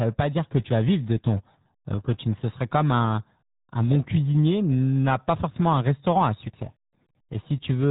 ne veut pas dire que tu vas vivre de ton euh, coaching. Ce serait comme un, un bon cuisinier n'a pas forcément un restaurant à succès. Et si tu veux